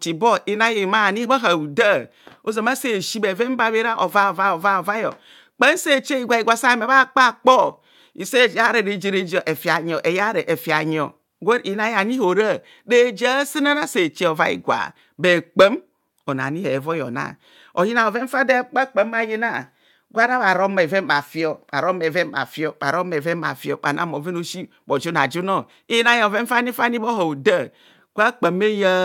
ibor inai bhumai ani bho ha bhu da, ozamo, se si bhe ven babhera ova va va va vai, kpam se che higwa, higwa sa hime hime bha kpa, sa yare reje horeje evi bhanyio eyare efibhanyi, inai ani hora, reje asenana na se che ova higwa, bur kpam onor ani hevoi onav, oyina bhoven fa kpam eyina gwa hara bha ro bheven bhavio, bharo bheven bhavio bhenan bheven a'osi bhe juna junor, inai bhoven fani fani bho habhoda gwa kpam bhe ya